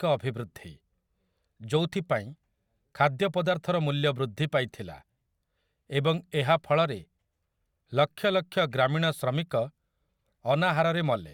ଅଭିବୃଦ୍ଧି, ଯୋଉଥିପାଇଁ ଖାଦ୍ୟ ପଦାର୍ଥର ମୂଲ୍ୟ ବୃଦ୍ଧି ପାଇଥିଲା, ଏବଂ ଏହା ଫଳରେ ଲକ୍ଷ ଲକ୍ଷ ଗ୍ରାମୀଣ ଶ୍ରମିକ ଅନାହାରରେ ମଲେ,